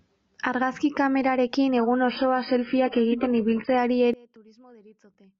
Argazki kamerekin egun osoa selfieak egiten ibiltzeari ere turismo deritzote.